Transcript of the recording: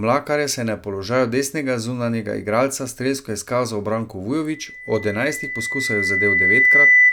Mlakarja se je na položaju desnega zunanjega igralca strelsko izkazal Branko Vujović, od enajstih poskusov je zadel devetkrat,